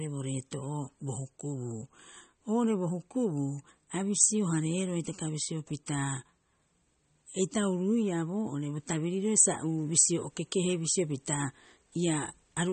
bo reetoro bo hukubu. Oo'ore bo hukubu, a bisio harero'itaka bisio pita eitao ruia bo oo'ore bo tabiriro'ore sa uu bisio okeke'he bisio pita ii'aa a